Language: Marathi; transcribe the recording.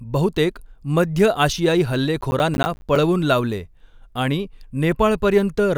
बहुतेक मध्य आशियाई हल्लेखोरांना पळवून लावले आणि नेपाळपर्यंत